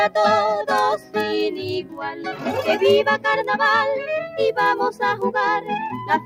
todos sin igual. Que viva carnaval y vamos a jugar la